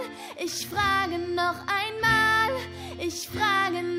ich frage noch einmal, ich frage noch